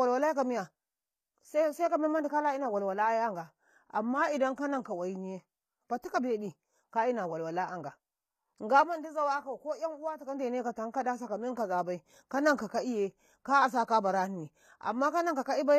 walwalai ka miya se seka memmandi, kala ina walwalaye an nga amma idan ka nanka qwayimye fati ka beɗi ka ina walwala anga, ngamandi zawakau ko 'yanuwatukaundeneka tankanda saka men kazabai kananka ka'iye kaasa ka barahini amma kananka ka'i baiyye